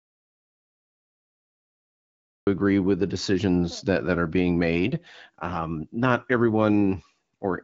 agree with the decisions that that are being made. Um, not everyone or